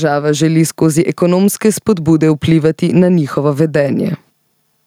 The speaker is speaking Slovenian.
Država želi skozi ekonomske spodbude vplivati na njihovo vedenje.